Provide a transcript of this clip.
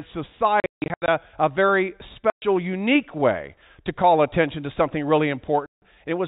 society had a, a very special, unique way to call attention to something really important. It was